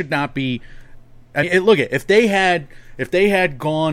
not be. I mean, eh, look at if they had if they had gone